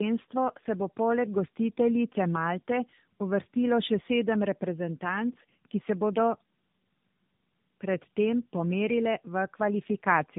prvenstvo se bo poleg gostiteljice Malte uvrstilo še sedem reprezentanc, ki se bodo predtem pomerile v kvalifikacijah.